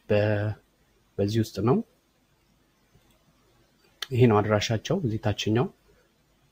በዚህ ውስጥ ነው። ይሄ ነው አድራሻቸው እዚህ ታችኛው